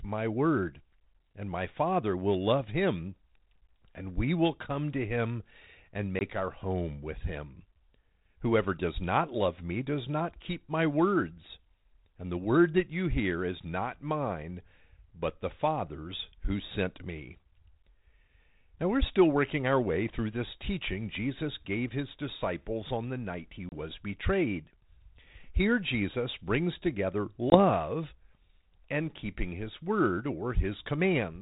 my word, and my Father will love him, and we will come to him and make our home with him. Whoever does not love me does not keep my words, and the word that you hear is not mine, but the Father's who sent me. Now we're still working our way through this teaching Jesus gave his disciples on the night he was betrayed. Here, Jesus brings together love and keeping his word or his commands.